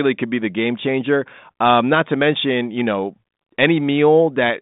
really could be the game changer. Um, not to mention, you know, any meal that